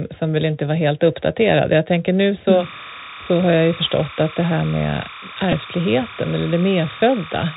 som väl inte var helt uppdaterad. Jag tänker nu så, mm. så har jag ju förstått att det här med ärftligheten eller det medfödda